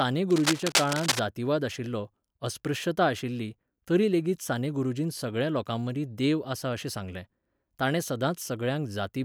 साने गुरूजीच्या काळांत जातीवाद आशिल्लो, अस्पृश्यता आशिल्ली, तरीलेगीत साने गुरूजीन सगळ्या लोकांमदीं देव आसा अशें सांगलें. ताणे सदांच सगळ्यांक जातीभेद